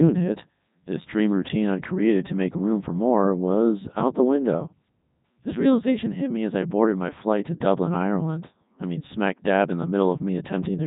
hit, this dream routine I'd created to make room for more was out the window. This realization hit me as I boarded my flight to Dublin, Ireland. I mean, smack dab in the middle of me attempting to